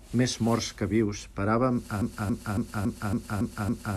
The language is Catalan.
més morts que vius, paràvem a